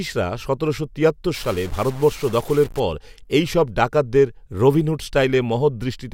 ব্রিটিশরা সতেরোশো তিয়াত্তর সালে ভারতবর্ষ দখলের পর এই সব ডাকাতদের রবিনহুড স্টাইলে মহৎ দৃষ্টিতে